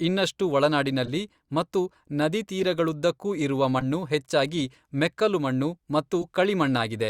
ಇನ್ನಷ್ಟು ಒಳನಾಡಿನಲ್ಲಿ ಮತ್ತು ನದಿತೀರಗಳುದ್ದಕ್ಕೂ ಇರುವ ಮಣ್ಣು ಹೆಚ್ಚಾಗಿ ಮೆಕ್ಕಲು ಮಣ್ಣು ಮತ್ತು ಕಳಿಮಣ್ಣಾಗಿದೆ.